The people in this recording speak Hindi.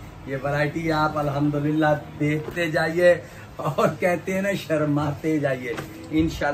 ये वैरायटी आप अल्हम्दुलिल्लाह देखते जाइए और कहते हैं ना शर्माते जाइए इन